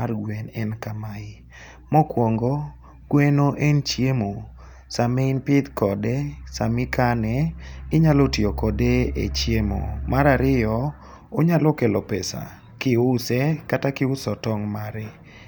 mar gwen en kamae. Mokwongo, gweno en chiemo, sama in pith kode, sama ikane, inyalo tiyo kode e chiemo. Mar ariyo, onyalo kelo pesa kiuse kata kiuso tong' mare.